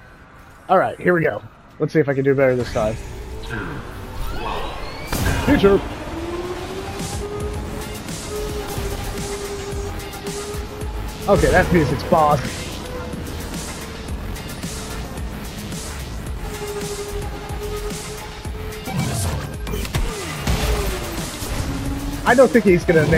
Alright, here we go. Let's see if I can do better this time. Future! Okay, that's music's boss. I don't think he's gonna